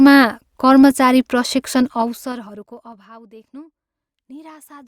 कर्मचारी प्रशिक्षण अवसरहरूको अभाव देख्नु निराशाजनक